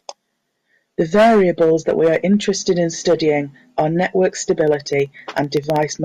The variables that we are interested in studying are network stability and device